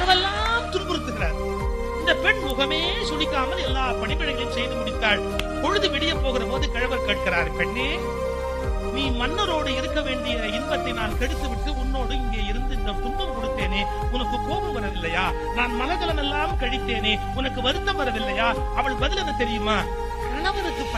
கிழவெல்லாம் துன்புறுத்துகிறார் இந்த பெண் முகமே சுடிக்காமல் எல்லா பணிவிடைகளையும் செய்து முடித்தாள் பொழுது விடிய போகிற போது கிழவர் கேட்கிறார் பெண்ணே நீ மன்னரோடு இருக்க வேண்டிய இன்பத்தை நான் கெடுத்து விட்டு உன்னோடு இங்கே இருந்து இந்த துன்பம் கொடுத்தேனே உனக்கு கோபம் வரவில்லையா நான் மனதளம் எல்லாம் கழித்தேனே உனக்கு வருத்தம் வரவில்லையா அவள் பதில் என்ன தெரியுமா கணவனுக்கு